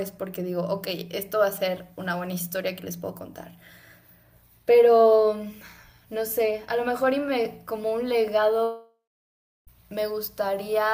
es porque digo, ok, esto va a ser una buena historia que les puedo contar. Pero, no sé, a lo mejor y me, como un legado me gustaría